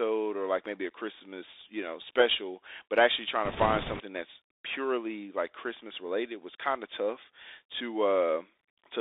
episode or like maybe a Christmas, you know, special. But actually trying to find something that's purely like Christmas related was kind of tough to. Uh,